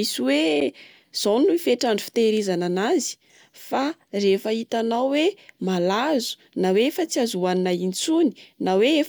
misy hoe izao no fetra andro fitehirizana anazy. Fa rehefa hitanao hoe malazo, na hoe efa tsy azo ohanina intsony, na hoe